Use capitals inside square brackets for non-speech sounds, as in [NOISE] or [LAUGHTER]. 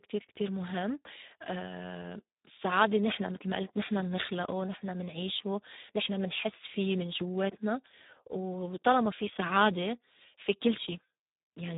كتير- كتير مُهم، [HESITATION] السّعادة نحن متل ما ألت نحن منخلئو، نحن منعيشو، نحن منحس في من جوّاتنا. و طالما في سعادة في كل شي يعني